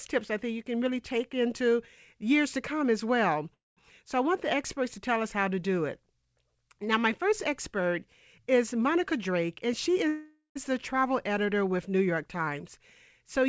tips I think you can really take into years to come as well. So I want the experts to tell us how to do it. Now, my first expert is Monica Drake, and she is the travel editor with New York Times. So